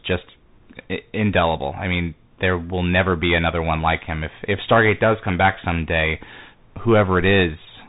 just indelible i mean there will never be another one like him if if stargate does come back someday whoever it is